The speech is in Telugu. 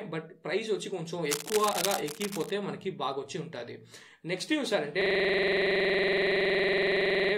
బట్ ప్రైస్ వచ్చి కొంచెం ఎక్కువగా ఎక్కిపోతే మనకి బాగా వచ్చి ఉంటుంది నెక్స్ట్ చూసారంటే